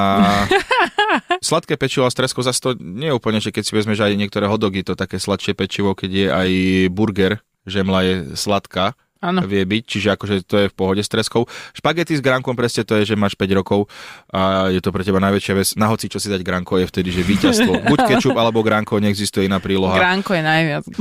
sladké pečivo a stresko zase to nie je úplne, že keď si vezmeš aj niektoré hodogy, to také sladšie pečivo, keď je aj burger, žemla je sladká, ano. vie byť, čiže akože to je v pohode s treskou. Špagety s grankom presne to je, že máš 5 rokov a je to pre teba najväčšia vec. Na hoci čo si dať granko je vtedy, že víťazstvo. Buď kečup alebo granko, neexistuje iná príloha. Granko je najviac.